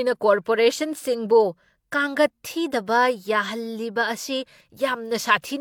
ꯀꯣꯔꯄꯣꯔꯦꯁꯟꯁꯤꯡꯕꯨ ꯀꯥꯡꯒꯠ ꯊꯤꯗꯕ ꯌꯥꯍꯜꯂꯤꯕ ꯑꯁꯤ ꯌꯥꯝꯅ ꯁꯥꯊꯤꯅ